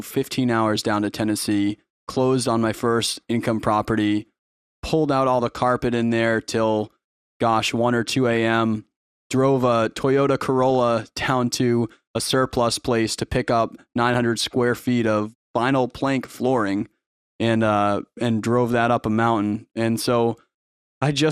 15 hours down to Tennessee, closed on my first income property, pulled out all the carpet in there till, gosh, 1 or 2 a.m., drove a Toyota Corolla down to a surplus place to pick up 900 square feet of vinyl plank flooring and uh and drove that up a mountain. And so I just